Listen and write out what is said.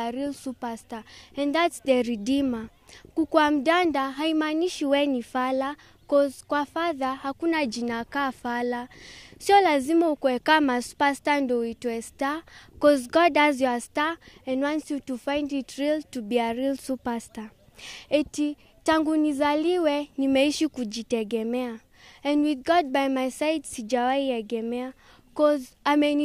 a real superstar and that's the redeemer. Kukwa mdanda haimaanishi we ni fala cause kwa fadha hakuna jina kaa fala. Sio lazima ukwe kama superstar ndo uitwe star cause God has your star and wants you to find it real to be a real superstar. Eti tangu nizaliwe nimeishi kujitegemea and with God by my side sijawahi egemea cause amenitoa